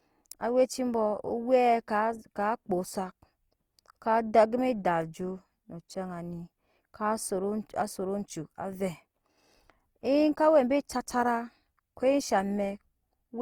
aweci bɔ owɛ ka kpo osak zaka gema edak jut no ocɛ ŋani aset ocu avɛ en ka we be cucura ko sha amɛk